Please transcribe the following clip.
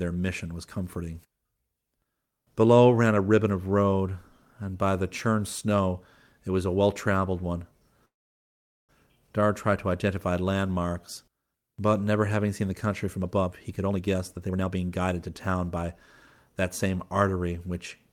their mission was comforting. Below ran a ribbon of road, and by the churned snow it was a well traveled one. Dard tried to identify landmarks, but never having seen the country from above, he could only guess that they were now being guided to town by that same artery which